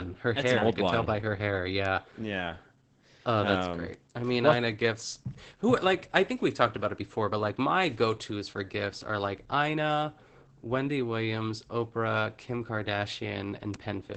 Her that's hair. An old I could tell by her hair. Yeah. Yeah. Oh, that's um, great. I mean, well, Ina gifts. Who like? I think we've talked about it before, but like my go-to's for gifts are like Ina, Wendy Williams, Oprah, Kim Kardashian, and